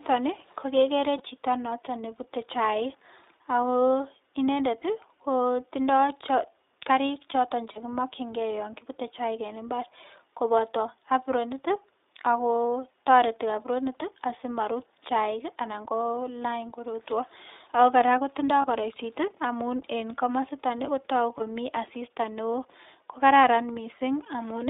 ko kekere chito noto ne butei chaik, ako inendet ii ko tindoi karik choton che kimokchinkei yon kibutei chaik en imbar, koboto apronit ii ako toreti apronit ii asimarut chaik ii anan kolany korotwo, ako kora kotindoi koroisit ii amun en komasiton ii kotoku komi asista ne oo, ko kararan mising amun